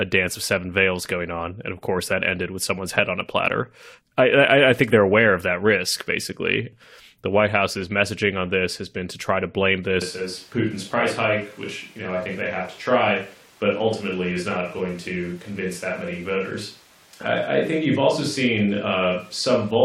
a dance of seven veils going on, and of course that ended with someone's head on a platter. I, I, I think they're aware of that risk. Basically, the White House's messaging on this has been to try to blame this as Putin's price hike, which you know I think they have to try, but ultimately is not going to convince that many voters. I, I think you've also seen uh, some